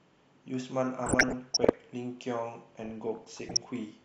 Yusman Aman Quek Ling Kiong and Goi Seng Hui